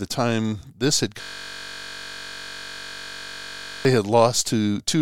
the time this had come They had lost to two